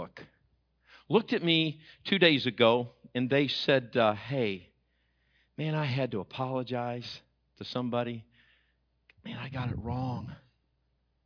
looked at me two days ago and they said, uh, Hey, man, I had to apologize to somebody. Man, I got it wrong.